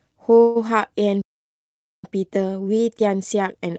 Ho Hak Ean Peter Wee Tian Siak and Ariff